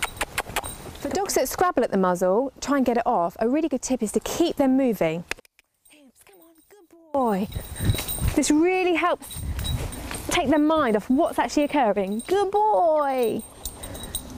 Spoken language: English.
For dogs that scrabble at the muzzle, try and get it off, a really good tip is to keep them moving. Himps, come on, good boy. This really helps take their mind off what's actually occurring. Good boy.